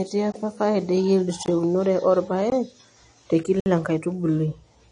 METII APA faida e yielfd tunore oorpaek te kila enkaitubului.